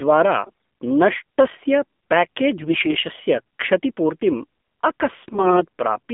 नष्टस्य प्याकेज्विशेषस्य क्षतिपूर्तिम् अकस्मात् प्राप्य